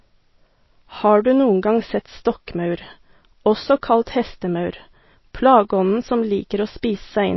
Har du noen gang sett stokkmaur, også kalt hestemaur, plageånden som liker å spise seg